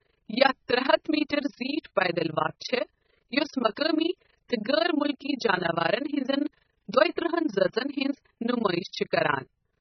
یتھ ترےٚ ہتھ میٖٹر زیٖٹھ پیدل وَتھ چھےٚ یُس مُقٲمی تہٕ غٲر مُلکی جاناوارن ہِنٛزِن دۄیِہ ترہن ذٲژن ہِنٛز نُمٲیِش چُھ کَران۔